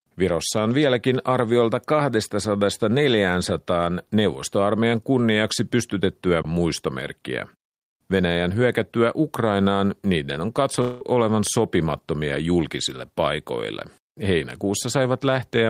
Virossa on vieläkin arviolta 200-400 neuvostoarmeijan kunniaksi pystytettyä muistomerkkiä. Venäjän hyökättyä Ukrainaan niiden on katsottu olevan sopimattomia julkisille paikoille – Heinäkuussa saivat lähteä